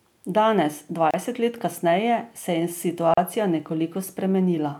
Danes, dvajset let kasneje, se je situacija nekoliko spremenila.